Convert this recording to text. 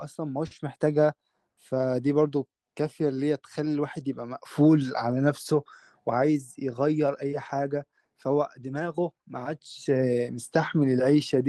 اصلا ما هوش محتاجها فدي برضو كافية اللي هي تخلي الواحد يبقى مقفول على نفسه وعايز يغير اي حاجة فهو دماغه ما عادش آه، مستحمل العيشة